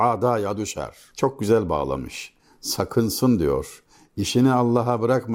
adaya düşer. Çok güzel bağlamış. Sakınsın diyor. İşini Allah'a bırakmayan